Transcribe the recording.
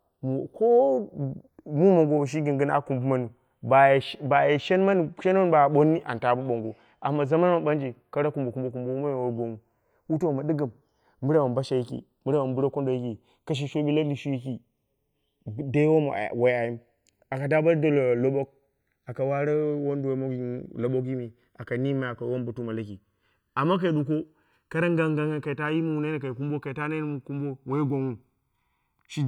Mu ko mu mongo bo shi gɨn gɨna waka kumbɨ maniu baye baye she shenmani ba ɓooni an ta bo ɓoongo amma zaman mɨ ɓanje kara kumbo kumbo mammai woi gwangnghu, wutau ma ɗɨgɨm wutau basha yiki ma bɨrakondo yiki, kashe shoowi la lushu yiki dai woma wai ayim, aka ta bo dele leɓok a waare wonduwoi mon loɓoki me aka nɨmmai wai wombotuma laki amma kai ɗuk kara gangganggang kai tayi mu nene kai kumbo, kai tayi mu nene kai kumbo woi gwangnghu shi